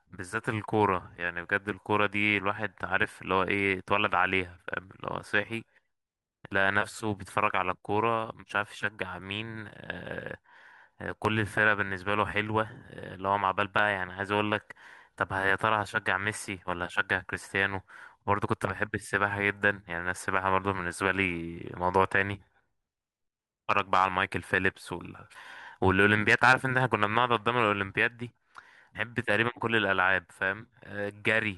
بالذات الكورة يعني بجد الكورة دي الواحد عارف اللي هو ايه اتولد عليها فاهم اللي هو صحي لقى نفسه بيتفرج على الكورة مش عارف يشجع مين آه آه، كل الفرق بالنسبة له حلوة آه، اللي هو مع بال بقى يعني عايز اقول لك طب يا ترى هشجع ميسي ولا هشجع كريستيانو برضه كنت بحب السباحة جدا يعني أنا السباحة برضه بالنسبة لي موضوع تاني اتفرج بقى على مايكل فيليبس والاولمبياد عارف ان احنا كنا بنقعد قدام الاولمبياد دي نحب تقريبا كل الالعاب فاهم آه، الجري